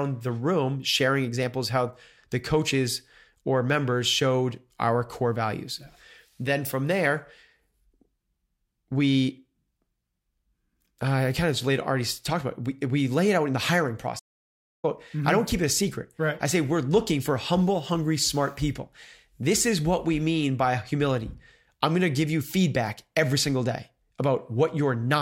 the room sharing examples how the coaches or members showed our core values. Yeah. Then from there, we uh, I kind of just laid already talked about. It. We we lay it out in the hiring process. about. Mm-hmm. I don't keep it a secret. Right. I say we're looking for humble, hungry, smart people. This is what we mean by humility. I'm going to give you feedback every single day about what you're not